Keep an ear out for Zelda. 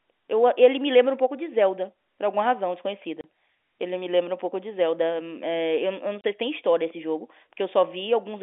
Eu, ele me lembra um pouco de Zelda, por alguma razão desconhecida. Ele me lembra um pouco de Zelda. Hum, é, eu, eu não sei se tem história esse jogo, porque eu só vi alguns